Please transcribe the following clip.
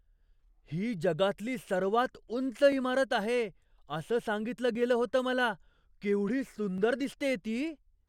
ही जगातली सर्वात उंच इमारत आहे असं सांगितलं गेलं होतं मला. केवढी सुंदर दिसतेय ती!